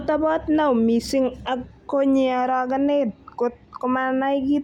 Kotoboot Naum mising ak konyi arokenet kot ko manai